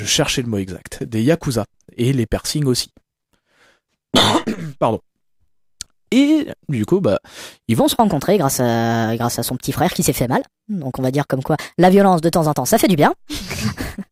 cherchais le mot exact. Des yakuza. Et les piercings aussi. Pardon. Et du coup, bah, ils vont se rencontrer grâce à, grâce à son petit frère qui s'est fait mal. Donc on va dire comme quoi la violence de temps en temps, ça fait du bien.